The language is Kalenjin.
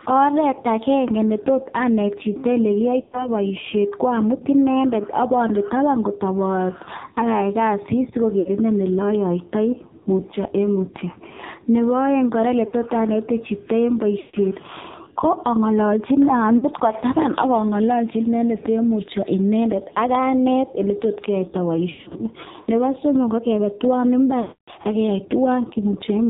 Oret agenge netot anet chito ole kiyaitoi boisiet ko amuut inendet ipondee taban kotapot ak ayai kasit sikogeer ine ole ayaitoi mutyo eng mutyo. Nebo aeng kora, letot anete chito eng boisiet ko angalalchi amut kwo taban ak angalalchi inendet eng mutyo inendet ak anet ole tot kiyaita boisioni. Nebo somok, ko kebe tuwai imbaar ak keyai tuwai eng